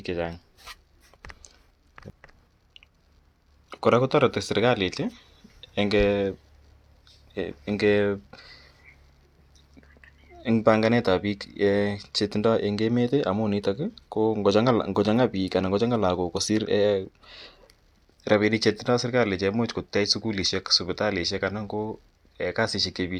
che chang'. Kora ko tareti serkalit eng' panganet ap piik che tindai eng' emet amu nitok ngochang'a piik anan ngo chang'a lagok kosir rapinik che tindai serkali che imuch kotech sukulishek, siptalishek anan ko kasishek che